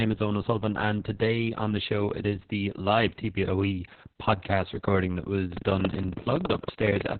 name is Ono Sullivan, and today on the show it is the live TPOE podcast recording that was done in Plugd upstairs at